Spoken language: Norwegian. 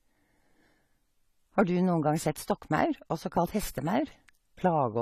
Har du noen gang sett stokkmaur, også kalt hestemaur, plageånden